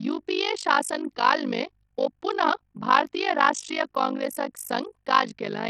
UPA शासनकालमे, ओ पुनः भारतीय राष्ट्रीय काँग्रेसक सङ्ग काज कयलनि।